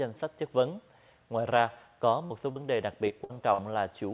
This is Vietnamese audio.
danh sách chất vấn. Ngoài ra, có một số vấn đề đặc biệt quan trọng là chủ